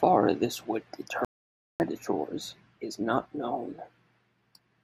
far this would deter predators is not known.